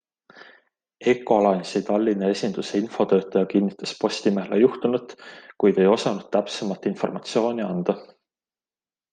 Ecolines'i Tallinna esinduse infotöötaja kinnitas Postimehele juhtunut, kuid ei osanud täpsemat informatsiooni anda.